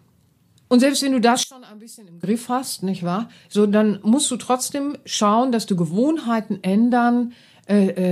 Und selbst wenn du das schon ein bisschen im Griff hast, nicht wahr? So, dann musst du trotzdem schauen, dass du Gewohnheiten ändern, äh,